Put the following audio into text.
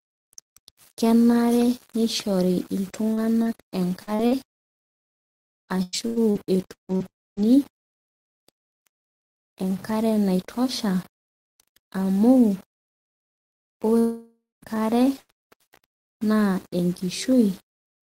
Kenare nishori iltung'anak enkare, ashu eturokini enkare nai tosha amu, ore enkare, naa enkishui,